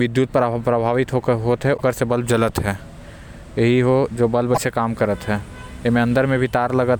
से काम करेल।